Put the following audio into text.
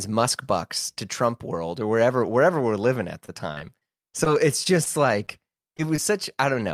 Musk bucks to Trump world or wherever wherever we're living at the time. So it's just like it was such I don't